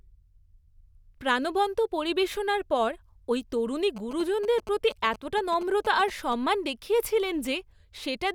প্রাণবন্ত পরিবেশনার পর ওই তরুণী গুরুজনদের প্রতি এতটা নম্রতা আর সম্মান দেখিয়েছিলেন যে সেটা